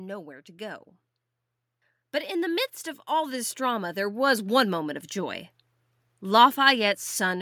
nowhere to go. But in the midst of all this drama, there was one moment of joy. Lafayette's son